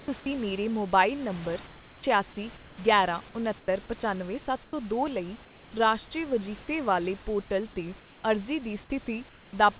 ਤੁਸੀਂ ਮੇਰੇ mobile number ਛਿਆਸੀ ਗਿਆਰਾਂ ਉਣੱਤਰ ਪਚਾਨਵੇਂ ਸੱਤ ਸੌ ਦੋ ਲਈ ਰਾਸ਼ਟਰੀ ਵਜੀਫੇ ਵਾਲੇ ਪੋਰਟਲ 'ਤੇ ਅਰਜ਼ੀ ਦੀ ਸਥਿਤੀ ਦਾ